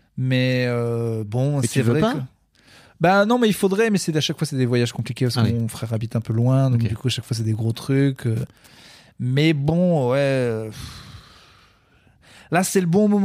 Mais euh, bon, c'est vrai. Pas que... Bah non, mais il faudrait, mais c'est à chaque fois c'est des voyages compliqués parce ah que mon frère habite un peu loin, donc du coup à chaque fois c'est des gros trucs. Euh. Mais bon, ouais. Euh, là, c'est le bon moment